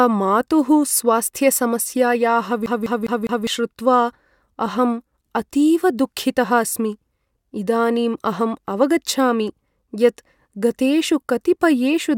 मातुः स्वास्थ्यसमस्यायाः श्रुत्वा अहम् अतीव दुःखितः अस्मि। इदानीं अहम् अवगच्छामि यत् गतेषु कतिपयेषु